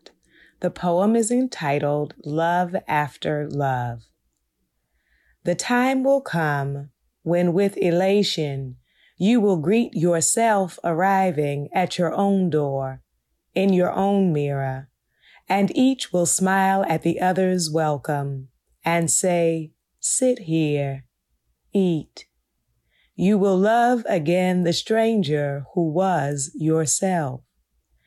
The poem is entitled Love After Love. The time will come when with elation you will greet yourself arriving at your own door, in your own mirror, and each will smile at the other's welcome and say, sit here, eat, you will love again the stranger who was yourself.